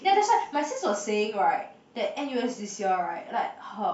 ya that's why my sis saying right that n_u_s this year right like her